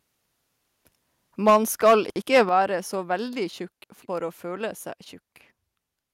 Man skal ikke være så veldig tjukk for å føle seg tjukk.